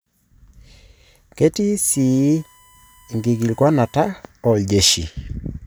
Ketii sii enkikilikwanata oljeshi.